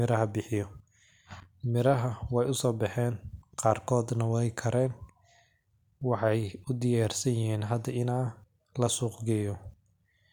miraha bixiyo, miraha way usobaxen qarkodna way kareen, waxay udiyarsiin hada ina lasuq geyo,